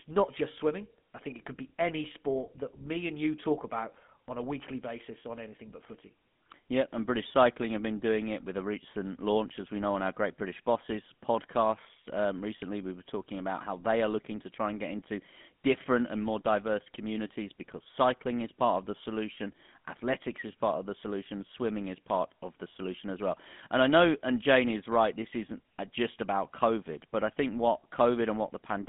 it's not just swimming. I think it could be any sport that me and you talk about on a weekly basis on anything but footy. Yep, and British Cycling have been doing it with a recent launch, as we know, on our Great British Bosses podcast. Um, recently, we were talking about how they are looking to try and get into different and more diverse communities because cycling is part of the solution, athletics is part of the solution, swimming is part of the solution as well. And I know, and Jane is right, this isn't uh, just about COVID, but I think what COVID and what the pandemic